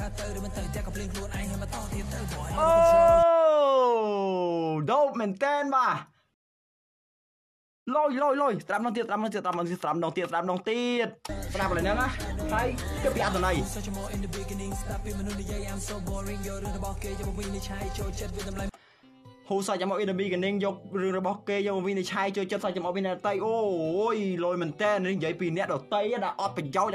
ាទៅឬមិនទៅតែក៏ភ្លេងខ្លួនឯងហើយមកតទៀតទៅ boy Oh dope មែនតើបាទលយលយលយត្រាំដងទៀតត្រាំដងទៀតត្រាំដងទៀតត្រាំដងទៀតត្រាំដងទៀតត្រាំកន្លែងហ្នឹងណាហើយគិតពីអត្ថន័យស្តាប់ពីមនុស្សនិយាយ I'm so boring យករឿងរបស់គេយកមកវិញនេះឆាយចូលចិត្តវាតម្លៃហូសាច់ចាំមក enemy gaming យករឿងរបស់គេយកវិនិច្ឆ័យចូលចិត្តសាច់ចាំមកវិនិច្ឆ័យអូយលយមែនតើនិយាយពីអ្នកដតីដែលអត់ប្រយោជន៍ដ